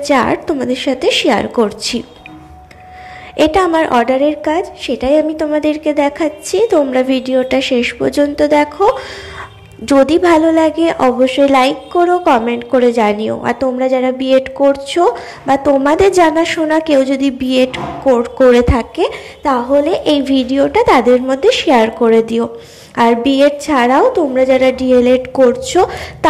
chart তোমাদের সাথে share করছি এটা আমার অর্ডারের কাজ সেটাই আমি তোমাদেরকে দেখাচ্ছি তোমরা ভিডিওটা শেষ পর্যন্ত দেখো যদি ভালো লাগে অবশ্যই লাইক করো কমেন্ট করে জানিও আর তোমরা যারা বিএড করছো বা তোমাদের জানাশোনা কেউ যদি বিএড করে থাকে তাহলে এই ভিডিওটা তাদের মধ্যে শেয়ার করে দিও আর বিএড ছাড়াও তোমরা যারা ডিএলএড করছো